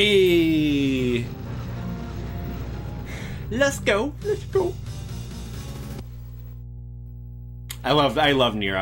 Hey! Let's go. Let's go. I love I love Near